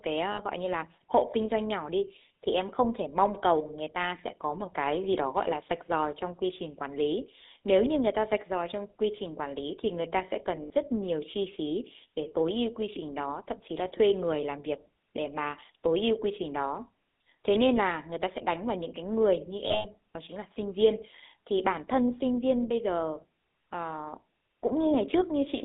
cái à, gọi như là hộ kinh doanh nhỏ đi thì em không thể mong cầu người ta sẽ có một cái gì đó gọi là rạch ròi trong quy trình quản lý nếu như người ta rạch ròi trong quy trình quản lý thì người ta sẽ cần rất nhiều chi phí để tối ưu quy trình đó thậm chí là thuê người làm việc để mà tối ưu quy trình đó thế nên là người ta sẽ đánh vào những cái người như em đó chính là sinh viên thì bản thân sinh viên bây giờ ờ, cũng như ngày trước như chị